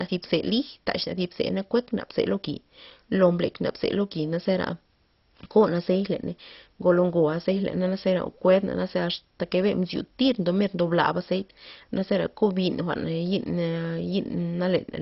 zi lij taxna thi zena kuek na bze lo ki', lo mblekna mze lo ki' zera kon azeit leney ngolo ngo azeit leney na zera kued men asta ke zera mxiu tira mer ndob blaba azeit na zera kubin len jwa'n yi'n na yi'n na le-